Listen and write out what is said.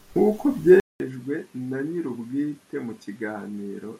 Nk'uko byemejwe na nyirubwite mu kiganiro